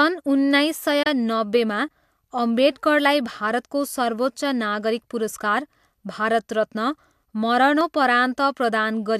सन् उन्नाइस सय नब्बेमा अम्बेडकरलाई भारतको सर्वोच्च नागरिक पुरस्कार भारत रत्न, मरणोपरान्त प्रदान